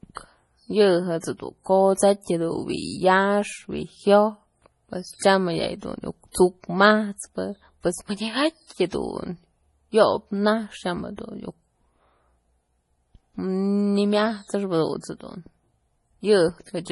yë jedët's dun kot'satyë wë yaxpë wë jyojpë tyam yay dun iuk t'suk mat'spë pues mëdyë jatyë jedun yobyë naxpë tyam jedun iuk nëmyat'sëxëbe jadunt's jedun yë